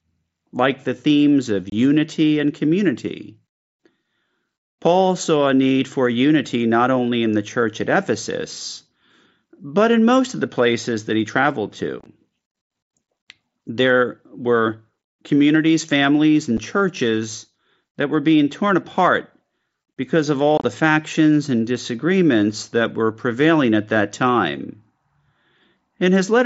like the themes of unity and community. Paul saw a need for unity not only in the church at Ephesus, but in most of the places that he traveled to. There were communities, families, and churches that were being torn apart because of all the factions and disagreements that were prevailing at that time. In his letter